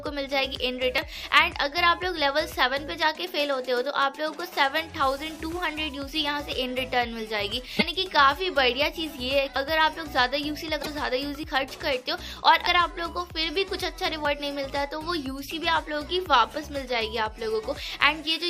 को मिल जाएगी in return and अगर आप लोग लेवल सेवन पे जाके फेल होते हो तो आप लोगों को seven thousand two hundred U C यहाँ से इन रिटर्न मिल जाएगी यानी कि काफ़ी बढ़िया चीज़ ये है अगर आप लोग ज़्यादा यू सी लगाते हो ज़्यादा यू सी खर्च करते हो और अगर आप लोगों को फिर भी कुछ अच्छा रिवॉर्ड नहीं मिलता है तो वो यू सी भी आप लोगों की वापस मिल जाएगी आप लोगों को एंड ये जो